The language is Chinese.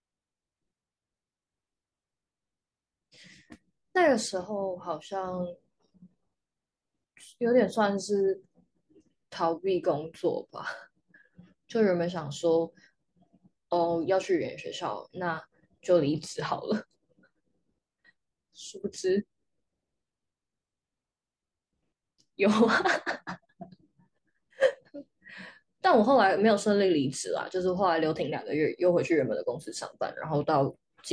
那个时候好像有点算是逃避工作吧，就原本想说，哦，要去语言学校，那就离职好了。殊不知有啊 但我后来没有顺利离职啦，就是后来留停两个月，又回去原本的公司上班，然后到